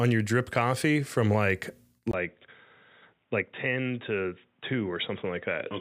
on your drip coffee from like like like ten to two or something like that.